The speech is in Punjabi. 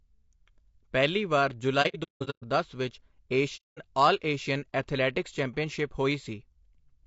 ਪਹਿਲੀ ਵਾਰ ਜੁਲਾਈ ਦੋ ਹਜ਼ਾਰ ਦਸ ਵਿੱਚ Asian all Asian athletics championship ਹੋਈ ਸੀ।